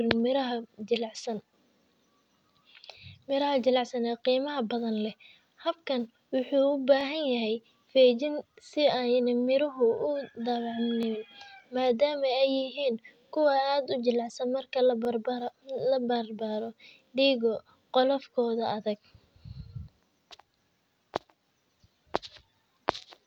miraha jilicsan ee qiimaha badan leh. Habkani wuxuu u baahan yahay feejignaan si aanay miruhu u dhaawacmin, maadaama ay yihiin kuwo aad u jilicsan marka la barbar dhigo qolofkooda adag.